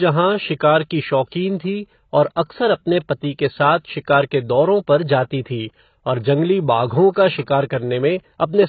शिकार की शौकीन थी और अक्सर अपने पति के साथ शिकार के दौरों पर जाती थी और जंगली बाघों का शिकार करने में अपने